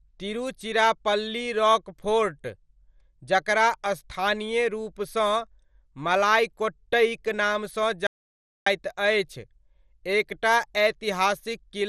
Tiruchirappalli Rockfort, जकरा स्थानीय रूपसँ मलाइकोट्टइक नामसँ जाइत अछि, एकटा ऐतिहासिक किला